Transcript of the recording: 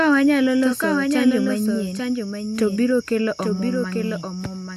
To ka wanyalo loso chanjo manyien to biro kelo omuom